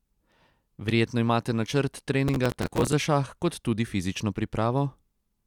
Verjetno imate načrt treninga tako za šah kot tudi fizično pripravo?